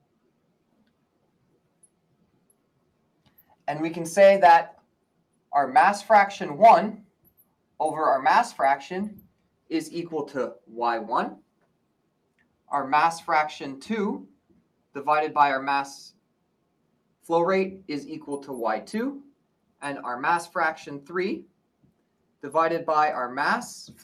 And we can say that our mass fraction 1 over our mass fraction is equal to y1. Our mass fraction 2 divided by our mass flow rate is equal to y2. And our mass fraction 3 divided by our mass